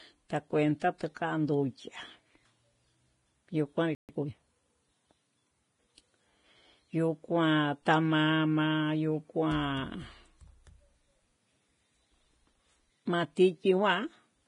takuenta takanduchiá yokuan kovii yo'ó kuan tamama yo'ó kuán, matichi kuan